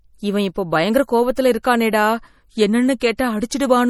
இவன் இப்போ பயங்கர கோவத்துல இருக்கானேடா... என்னன்னு கேட்டா அடிச்சுடுவானோ...